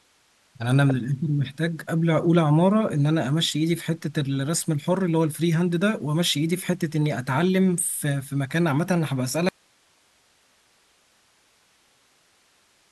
يعني انا من الاخر محتاج قبل اقول عماره ان انا امشي ايدي في حته الرسم الحر اللي هو الفري هاند ده وامشي ايدي في حته اني اتعلم في في مكان عامه انا هبقى اسالك